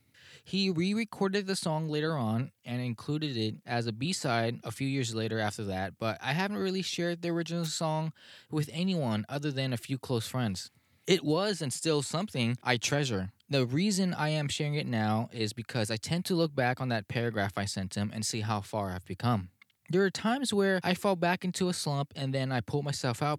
He re recorded the song later on and included it as a B side a few years later after that, but I haven't really shared the original song with anyone other than a few close friends. It was and still something I treasure. The reason I am sharing it now is because I tend to look back on that paragraph I sent him and see how far I've become there are times where I fall back into a slump and then I pull myself out